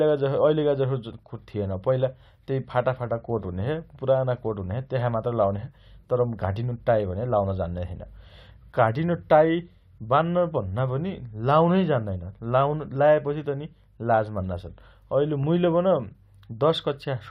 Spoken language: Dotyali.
पहिलाको जसो अहिलेका जसो थिएन । पहिला तेइ फाटा फाटा कोट हु्नेछे । पुराना कोट हुनेछ । तेसा मात्र लाउने छे । तर घाँटीनो टाइ भने लाउन जान्न छेइन । घाँटीनो टाइ बान्न भन्ना पनि लाउनै जान्नाइन । लाउन लाएपछि तनि लाज मान्ना छन् । अहिल मुइल पन १० कक्षासम्म